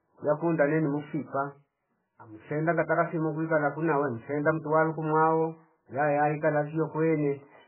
yakunda le ni mufipa amusenda ngatala si mukuika lakuna we msenda mtuwalo kumwao ngiya yai kala vio kwene